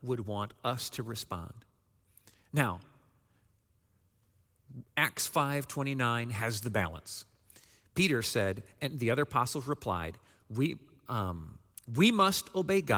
would want us to respond. Now, Acts 5:29 has the balance. Peter said, and the other apostles replied, "We um, we must obey